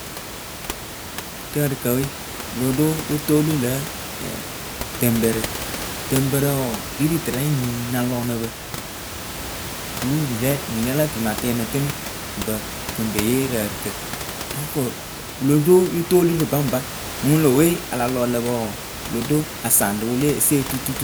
Rɨ ǝrɨkǝ we wɨ lo do yo toolu lǝ dɛŋpǝrǝ ɖeŋpǝrǝ wǝǝ ri rɨtɨrɛ nyii na lɔ nǝ pǝ. wuru nyirɛ nyirɛ lo tuna tɛŋ nǝ tɨnɨ ŋpǝ kɨ ŋ pe yee rɨ ǝrɨkǝ ŋ kɔ wɨ lo do yo toolu rɨ baŋba mɨŋ le we a lɔ ǝ lǝ pǝ wǝǝ wɨ lo do a saŋ rɨ wɨ le esee tututu